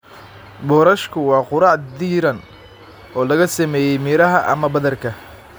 Boorashku waa quraac diirran oo laga sameeyay miraha ama badarka.